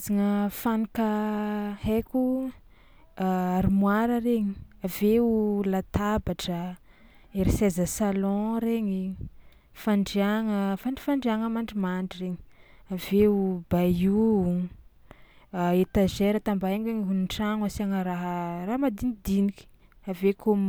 Karazagna fanaka haiko: armoara regny, avy eo latabatra, ery seza salon regny, fandriagna fandridandriagna mandrimandry regny avy eo bahut, étagère ta mba aigny hoe an-tragno asiagna raha raha madinidinika avy eo